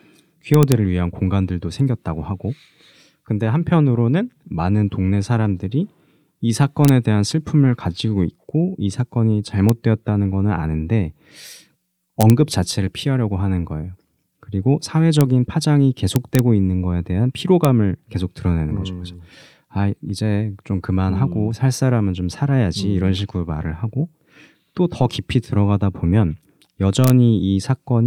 퀴어들을 위한 공간들도 생겼다고 하고 근데 한편으로는 많은 동네 사람들이 이 사건에 대한 슬픔을 가지고 있고 이 사건이 잘못되었다는 거는 아는데 언급 자체를 피하려고 하는 거예요. 그리고 사회적인 파장이 계속되고 있는 거에 대한 피로감을 계속 드러내는 거죠. 그 음. 아 이제 좀 그만하고 음. 살 사람은 좀 살아야지 음. 이런 식으로 말을 하고 또 더 깊이 들어가다 보면 여전히 이 사건이